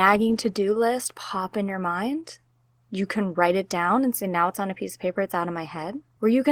nagging to do list pop in your mind, you can write it down and say, now it's on a piece of paper, it's out of my head. Or you can